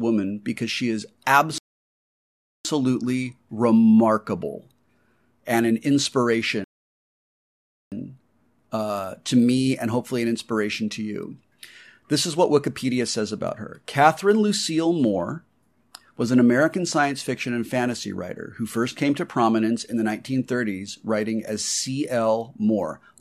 woman because she is absolutely remarkable and an inspiration uh, to me and hopefully an inspiration to you. This is what Wikipedia says about her Catherine Lucile Moore was an American science fiction and fantasy writer who first came to prominence in the 1930s, writing as C.L. Moore. A